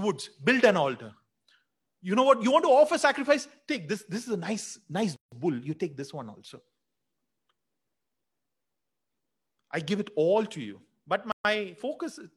woods. Build an altar. You know what? You want to offer sacrifice? Take this. This is a nice, nice bull. You take this one also. I give it all to you. But my focus